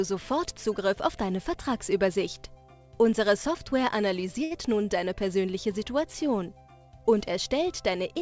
sofort Zugriff auf deine Vertragsübersicht. Unsere Software analysiert nun deine persönliche Situation und erstellt deine